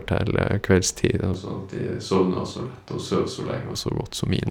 til kveldstid og sånn at de sovner så lett og sover så lenge og så godt som mine,